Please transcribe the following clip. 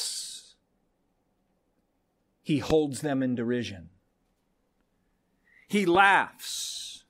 He holds them in derision. He laughs.